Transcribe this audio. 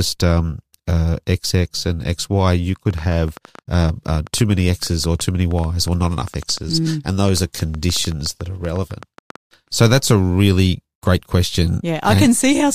just um, uh, XX and XY, you could have uh, uh, too many X's or too many Y's or not enough X's. Mm. And those are conditions that are relevant. So that's a really great question. Yeah, I can see how